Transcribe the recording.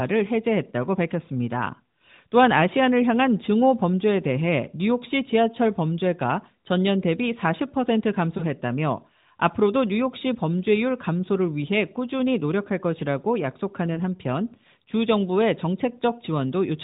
해제했다고 밝혔습니다. 또한 아시안을 향한 증오 범죄에 대해 뉴욕시 지하철 범죄가 전년 대비 40% 감소했다며 앞으로도 뉴욕시 범죄율 감소를 위해 꾸준히 노력할 것이라고 약속하는 한편 주 정부의 정책적 지원도